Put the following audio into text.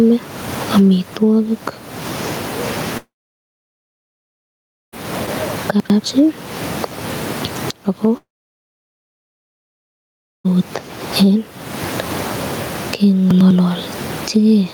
amitwokik kabchi, oko eng kengalalchke